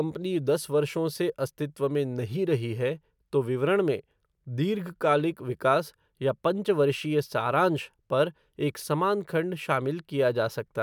company दस वर्षों से अस्तित्व में नहीं रही है, तो विवरण में "दीर्घ कालिक विकास" या "पंच वर्षीय सारांश" पर एक समान खंड शामिल किया जा सकता